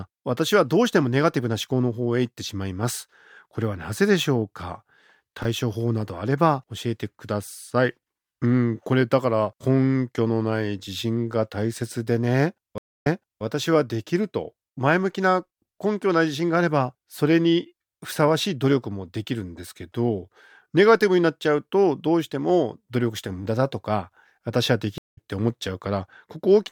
私はどうしてもネガティブな思考の方へ行ってしまいますこれはなぜでしょうか対処法などあれば教えてください。うん、これだから根拠のない自信が大切でね、私はできると、前向きな根拠ない自信があれば、それにふさわしい努力もできるんですけど、ネガティブになっちゃうと、どうしても努力しても無駄だとか、私はできて思っちゃうから、ここ大き